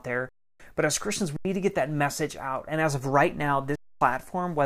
there. But as Christians, we need to get that message out. And as of right now, this platform,